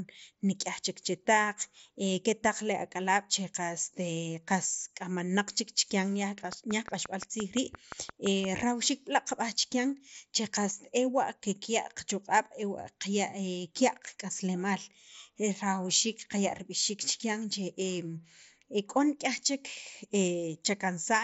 nik'yaj chek chetaq ketaq taq ak'alaab' che qast qas k'amanaq chek chikyan nik'yaj q'axb'al tziij rii' rajawxiik b'la' qab'aj chikyan che qast ewa' kekya' qachoq'ab' ewa' kiya' qak'aslemaal jawxiik qaya' rib'ixiik chikyan k'o nik'yaj chek chakansa'n